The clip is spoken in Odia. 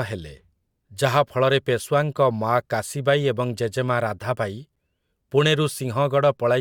ହେଲେ, ଯାହାଫଳରେ ପେଶୱାଙ୍କ ମାଆ କାଶୀବାଇ ଏବଂ ଜେଜେମା ରାଧାବାଇ ପୁଣେରୁ ସିଂହଗଡ଼